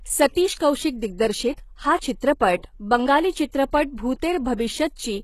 सतीश कौशिक दिग्दर्शित हा चित्रपट बंगाली चित्रपट भूतेर भबिश्यतची